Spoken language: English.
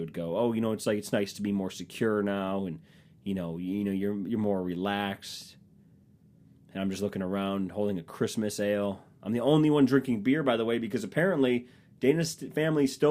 would go, "Oh, you know, it's like it's nice to be more secure now, and you know, you, you know, you're you're more relaxed." And I'm just looking around, holding a Christmas ale. I'm the only one drinking beer, by the way, because apparently Dana's family still